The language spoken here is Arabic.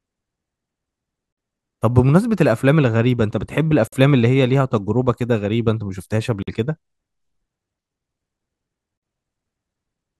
طب بمناسبة الأفلام الغريبة أنت بتحب الأفلام اللي هي ليها تجربة كده غريبة أنت ما شفتهاش قبل كده